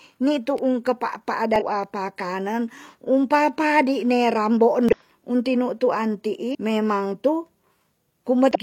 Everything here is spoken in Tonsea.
nitu ung ke papada a pakanen um papadi nera mbondo un tinutuan tii memang tu kumetet